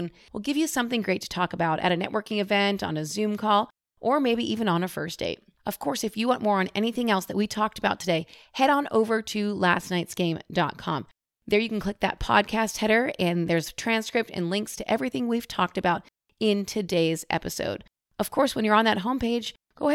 one. We'll give you something great to talk about at a networking event, on a Zoom call, or maybe even on a first date. Of course, if you want more on anything else that we talked about today, head on over to lastnightsgame.com. There you can click that podcast header, and there's transcript and links to everything we've talked about in today's episode. Of course, when you're on that homepage, go ahead